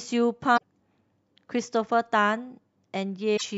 Siew Pun Christopher Tan and Yeh Chi